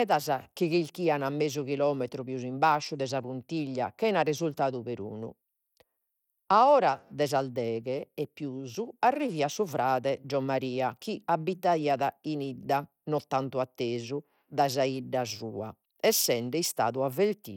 Medas che chircaian a mesu chilometru pius in basciu de sa puntiglia chena resultadu perunu. A ora de sas deghe e pius arriviat su frade Giommaria chi abitaiat in 'idda no tantu attesu dai sa 'idda sua, essende istadu avvertidu